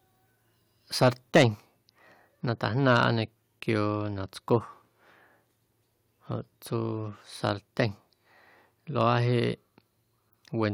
sartyeⁿ na tajnaaⁿꞌa ñequio ñomtsco joꞌ tsuu sartyeⁿ luaaꞌ jeꞌ